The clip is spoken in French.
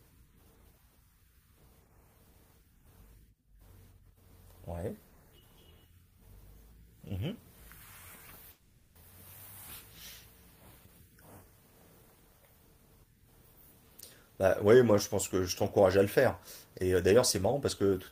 ouais. Mhm. Bah, ouais, moi je pense que je t'encourage à le faire. Et euh, d'ailleurs, c'est marrant parce que tout